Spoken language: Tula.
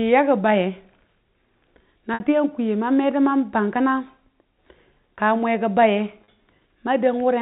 kwiye yaki baye nang tiye kuunye ma medu ma bang kinangu ka a mwe ki baye mang dang wure